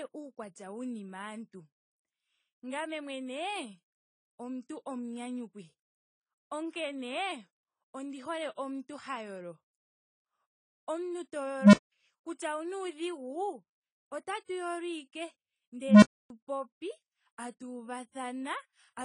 uukwatya wuni maantu? Ngame mwene omuntu omunyanyuki. Onkene ondi hole omuntu ha yolo. Omuntu to yolo kutya owuna uudhigu. otatu yolo ashike. ndele popi. tatu uvathana.